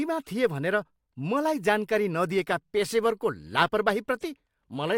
थिए भनेर मलाई जानकारी नदिएका पेसेवरको लापरवाहीप्रति मलाई